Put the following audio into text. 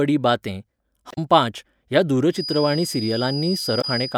बड़ी बातें, हम पांच ह्या दूरचित्रवाणी सिरियलांनीय सरफ हाणें